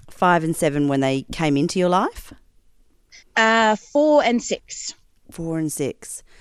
five and seven when they came into your life. Uh, four and six. Four and six.